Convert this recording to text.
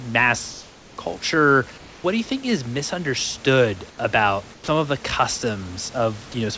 mass culture, what do you think is misunderstood about some of the customs of, you know, some